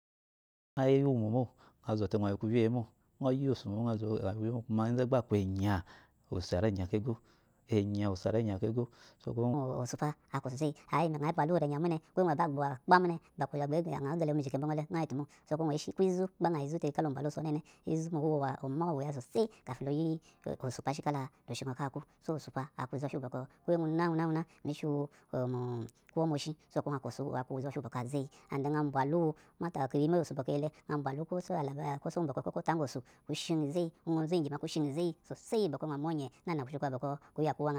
əayiwumo mo əzte əayi kuue mo əɔyi osu. mo mo made gba aku enyá osu ari enya kego enya osu eri enya kego sokuwogu osu pa aku uzeyi, ayipa əabyaluwu ranya mune aba gba kpa mune gba aɔ əɔ əa gelewu muji kebo əɔle əayitumo. sɔkuwo eshi kwo izu əɔyi isute kal lobyalu osu ɔnene izu ma oma unwuya soseyi leafi loyi osu ukpashi kala loshi aɔ kaku so osu pa aku izɔfi bɔkɔ kuye ngunafiuna mi shiwu amu kuwo moshi sokuwo ngukɔ aku izɔfi uwuboko azɛyi and them əɔ byaluwu mata iyimo iyi ogu bɔkɔ oka ota ugu osu kushi aɔ iɛeyi uəɔ ozu inyi gui ma ku shiəɔ izeyi soseyi iyibɔkɔ əɔ mu ɔnye nana kushi kuwa bɔkɔ ba kuwa